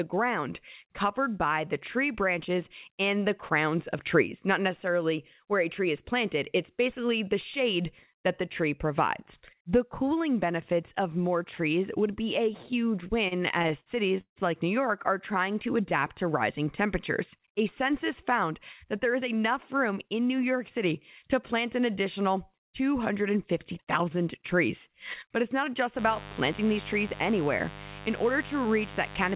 ground covered by the tree branches and the crowns of trees, not necessarily where a tree is planted. It's basically the shade that the tree provides. The cooling benefits of more trees would be a huge win as cities like New York are trying to adapt to rising temperatures. A census found that there is enough room in New York City to plant an additional 250,000 trees. But it's not just about planting these trees anywhere. In order to reach that canopy